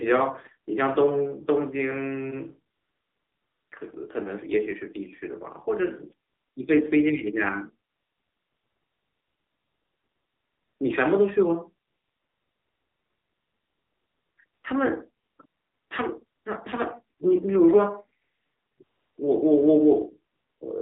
较，你像东东京，可可能也许是必去的吧，或者你可以推荐一下。你全部都去过？他们，他们，他他们，你你比如说，我我我我我